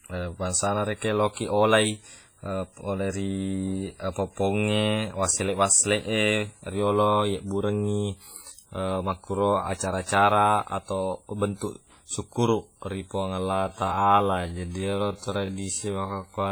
bangsana rekeng loki olai olai ri poppongnge wasseleq-wasseleqe riyolo yibburengngi makkuro acara-cara atau bentuq sukkuruq ri puang alla taala. Jadi yeri tradisi makkukuang